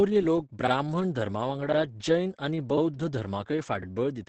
मौर्य लोक ब्राह्मण धर्मावांगडाच जैन आनी बौध्द धर्माकय फाटबळ